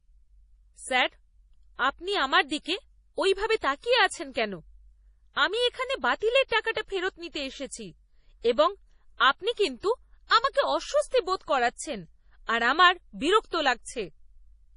Sir, আপনি আমার দিকে ওইভাবে তাকিয়ে আছেন কেন? আমি এখানে বাতিলের টাকাটা ফেরত নিতে এসেছি এবং আপনি কিন্তু আমাকে অস্বস্তি বোধ করাচ্ছেন আর আমার বিরক্ত লাগছে।